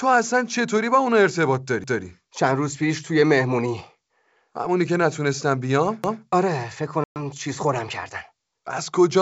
تو اصلا چطوری با اونا ارتباط داری چند روز پیش توی مهمونی همونی که نتونستم بیام آره فکر کنم چیز خورم کردن از کجا